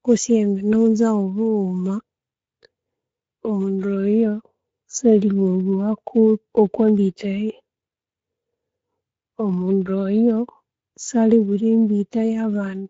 kwesi eyangaghunza ho'obughuma, omundo oyo salibughabugha kuu okwa mbitha eyo. Omundu oyo salibwira embitha ya'abandi,